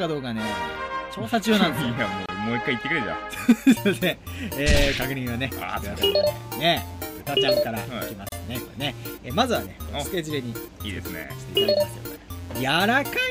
かどうかね調査中なんですよ いやもうもう一回言ってくれじゃん ね、えー、確認はねああね豚ちゃんからいきますね、はい、これね、えー、まずはねスケジュにいいですねしていただきますよ柔らかい